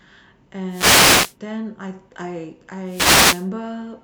and then I I I remember